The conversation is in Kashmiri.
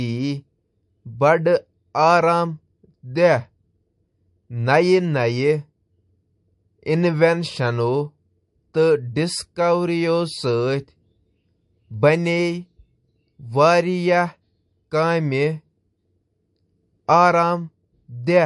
کردار ادا کران: